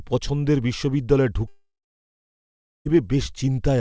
পছন্দের বিশ্ববিদ্যালয়ে ঢুকতে ভেবে বেশ চিন্তায়